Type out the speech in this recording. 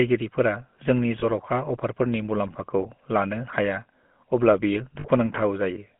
बायगिरिफोरा जोंनि जर'खा अ'फारफोरनि मुलाम्फाखौ लानो हाया अब्ला बेयो दुखु नांथाव जायो।